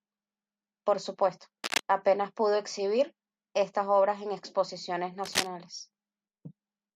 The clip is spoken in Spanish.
Por supuesto, apenas pudo exhibir estas obras en exposiciones nacionales.